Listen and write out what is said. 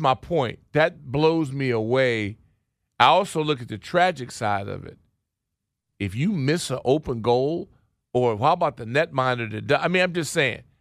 my point. That blows me away. I also look at the tragic side of it. If you miss an open goal, or how about the netminder that I mean, I'm just saying